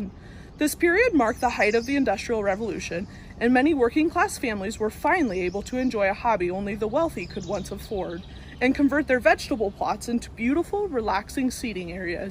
This period marked the height of the Industrial Revolution, and many working class families were finally able to enjoy a hobby only the wealthy could once afford, and convert their vegetable plots into beautiful, relaxing seating areas.